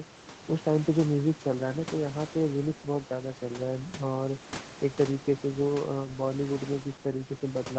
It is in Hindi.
उस टाइम पे जो म्यूजिक चल रहा है ना तो यहाँ पे रिमिक्स बहुत ज्यादा चल रहा है और एक तरीके से जो अ, बॉलीवुड में जिस तरीके से बदलाव